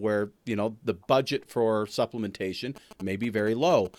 where, you know, the budget for supplementation may be very low